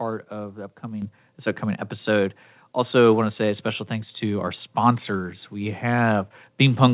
part of the upcoming this upcoming episode. Also, want to say a special thanks to our sponsors. We have Bean Pong